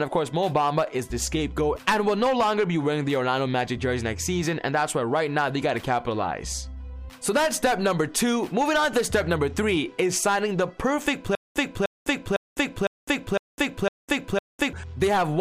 of course, Mo Bamba is the scapegoat and will no longer be wearing the Orlando Magic jersey next season, and that's why right now they gotta capitalize. So that's step number two. Moving on to step number three is signing the perfect player they have